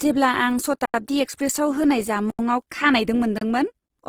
जेब्ला आं शताब्दी एक्सप्रेसआव होनाय जामुंआव खानाइदों मोनदोंमोन